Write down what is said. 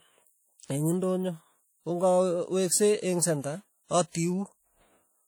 aaldeeng indonyo, kong'awe wekse eng senta atiun